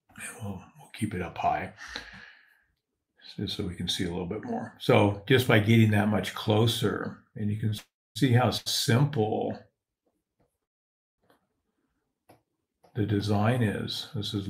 And we'll, we'll keep it up high just so we can see a little bit more. So just by getting that much closer, and you can see how simple the design is. This is